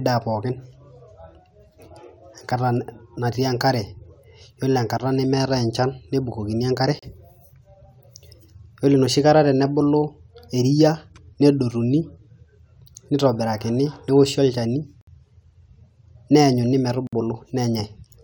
daa pookin enkata naati enkare, ore enkata nemeetae enchan nebukokini enkare yiolo enoshi kata tenebulu eria, nedotuni, nitoburakini neoshi olchani, neanyuni metubulu nenyae.